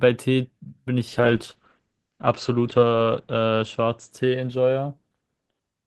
bei Tee bin ich halt absoluter äh, Schwarztee-Enjoyer.